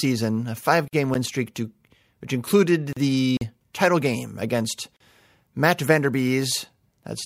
season, a five game win streak, to, which included the title game against Matt Vanderbees, that's